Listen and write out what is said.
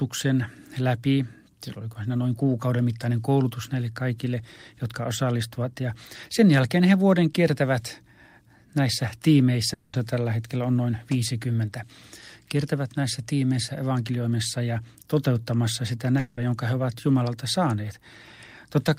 koulutuksen läpi, siellä oliko siinä noin kuukauden mittainen koulutus näille kaikille, jotka osallistuvat. Ja sen jälkeen he vuoden kiertävät näissä tiimeissä, joita tällä hetkellä on noin 50 kiertävät näissä tiimeissä evankelioimissa ja toteuttamassa sitä näkyä, jonka he ovat Jumalalta saaneet. Totta